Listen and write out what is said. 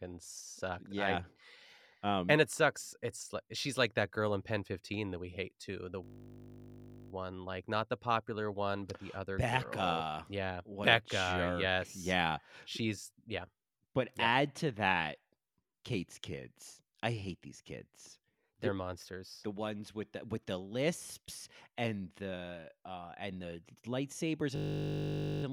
sucked yeah I, um, and it sucks it's like she's like that girl in PEN15 that we hate too the one like not the popular one but the other becca girl. yeah what becca yes yeah she's yeah but yeah. add to that kate's kids I hate these kids. They're the, monsters. The ones with the with the lisps and the uh, and the lightsabers. And